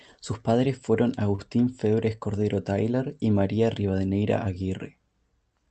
Sus padres fueron Agustín Febres Cordero Tyler y María Rivadeneira Aguirre.